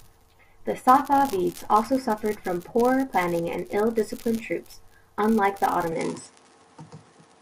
The Safavids also suffered from poor planning and ill-disciplined troops unlike the Ottomans.